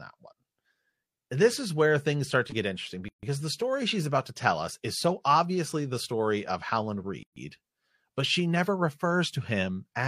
that one this is where things start to get interesting because the story she's about to tell us is so obviously the story of Howland Reed, but she never refers to him